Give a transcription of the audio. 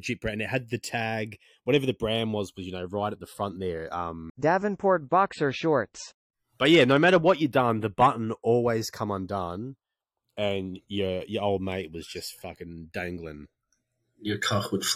legit brand, it had the tag, whatever the brand was, was you know right at the front there. Um, Davenport boxer shorts. But yeah, no matter what you done, the button always come undone, and your your old mate was just fucking dangling. Your cock would